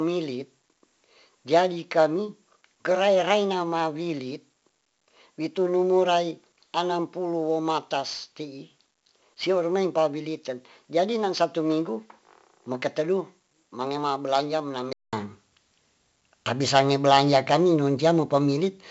pemili jadi kami gerai raina ma wilit wi tunumu rai anam pulu wo matas tii si wo rumempa biliten jadi nang satu minggu make tedu mange ma belanja menang bena abis ange ma belanja non ca ma pemilik